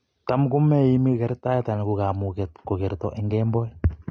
Tam komaime kertaet anan ko kamuket ko kerto en kemboi